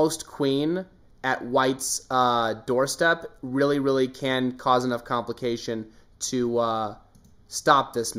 queen at White's uh, doorstep really, really can cause enough complication to uh, stop this